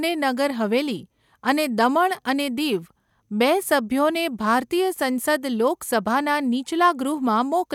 અને નગર હવેલી અને દમણ અને દીવ બે સભ્યોને ભારતીય સંસદ લોકસભાના નીચલા ગૃહમાં મોકલે